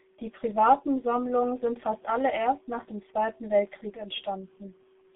Die privaten Sammlungen sind fast alle erst nach dem Zweiten Weltkrieg entstanden.